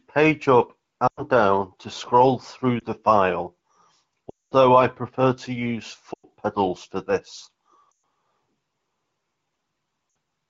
page up and down to scroll through the file, although I prefer to use foot pedals for this.